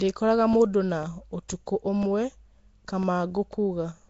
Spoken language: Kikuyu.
Ndĩkoraga mũndũna ũtukũũmwe',' Kamangũkuuga.